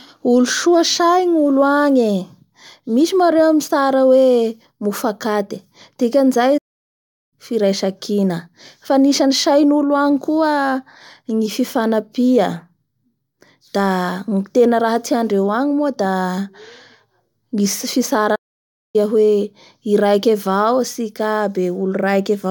Alohan'ny hanambady ny olo agny la miaraky manao voyage amin'ny fianakavia amin'ny nama akaiky ngantony, alohan'ny hanambadia hidiran'ny fiegna antokatrano zay da mialaala voly heky aloha satria angament mandrapahafaty moa zay ny mariage ka tsy azo atao ny hialahiala tao da atao heky zany izay maha falifafy alohan'ny